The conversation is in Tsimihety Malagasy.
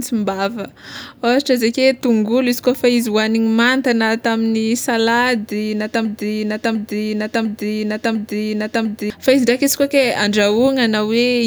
mampamantsim-bava, ôhatra izy ake tongolo izy kôfa izy hoagniny manta na atao amy salady na tamy fa izy ndraiky izy koa ke andrahoana na hoe